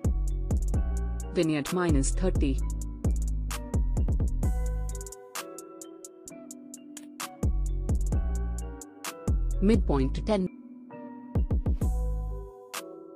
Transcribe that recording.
Vignette minus 30, midpoint to 10.